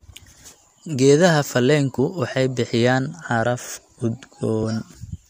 Geedaha faleenku waxay bixiyaan caraf udgoon.